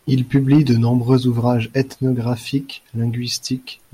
Il publie de nombreux ouvrages ethnographiques, linguistiques,